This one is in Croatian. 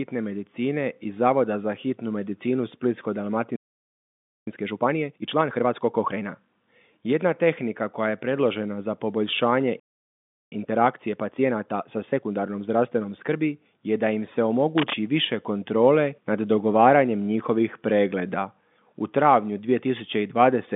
hitne medicine i Zavoda za hitnu medicinu Splitsko-dalmatinske županije i član Hrvatskog kohrena. Jedna tehnika koja je predložena za poboljšanje interakcije pacijenata sa sekundarnom zdravstvenom skrbi je da im se omogući više kontrole nad dogovaranjem njihovih pregleda, u travnju 2020.